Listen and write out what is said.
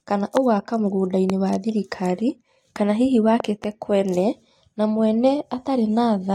kana ũgaka mũgũndainĩ wa thirikari, kana hihi wakĩte kwene na mwene atarĩ na tha